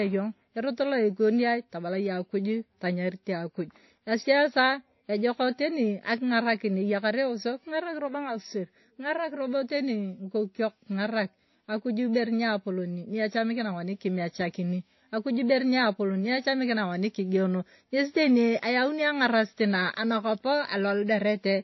yong, erot la ikoniai tabala yong akuju tanyarite akuj echiesa ejok teni aking’arakin iyakar eweso king’arak robo ng’apuser, king’arak bo teni ng’ikokiok, king’arak. Akuju ibere naipolon niepolon niechamikina ng’oni kimechakini, akuj ibere niapolon niechamikina ng’oni kimechakini akuj ibere niapolon niechamikina ng’oni kigeno ngesi teni ayauni ang’arasit na anakopo aloeldorete